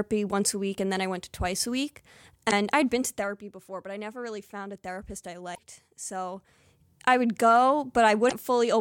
therapy once a week and then I went to twice a week. And I'd been to therapy before, but I never really found a therapist I liked. So I would go, but I wouldn't fully